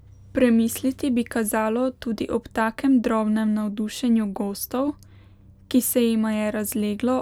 Premisliti bi kazalo tudi ob takem drobnem navdušenju gostov, ki se jima je razleglo